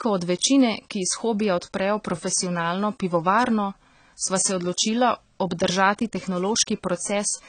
od večine, ki iz hobija odprejo profesionalno pivovarno, sva se odločila obdržati tehnološki proces